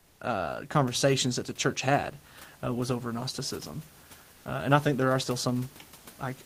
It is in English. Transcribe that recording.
uh, conversations that the church had uh, was over Gnosticism. Uh, and I think there are still some like